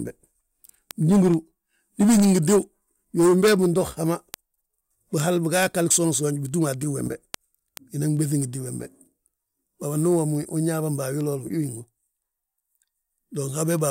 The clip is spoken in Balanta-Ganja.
njinguru, ndi bigí ngi tíw, yóyi be binto hama, bihal, biga yaa ghali gsoon soonj bitúm a tíw wembe wi nan ɓéŧi ngi tíw wembe. Baba ndu uwomi wi unyaa ba wiloolo wi mba win wo. dong habe